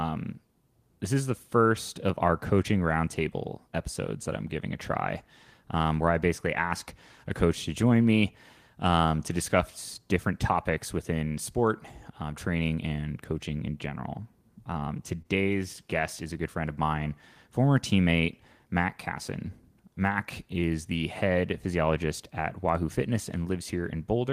Um, this is the first of our coaching roundtable episodes that I'm giving a try, um, where I basically ask a coach to join me um, to discuss different topics within sport, um, training, and coaching in general. Um, today's guest is a good friend of mine, former teammate Mac Cassin. Mac is the head physiologist at Wahoo Fitness and lives here in Boulder.